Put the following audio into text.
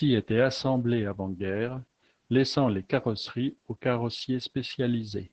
étaient assemblés avant guerre, laissant les carrosseries aux carrossiers spécialisés.